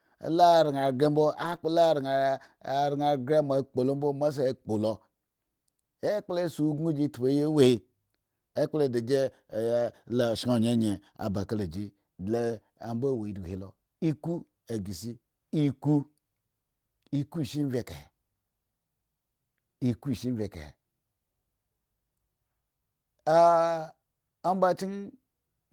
la ran ghre mboi akpla aram ghre mo kpo mbo mose kpolo, ekple se osunji tpuyi awe akpla o shenyiyi lo ambo ewo idigu he lo a ghre si iku iku shi vye ekahe ah omba chen